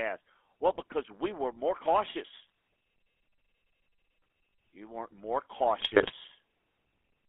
asked. Well, because we were more cautious. You weren't more cautious.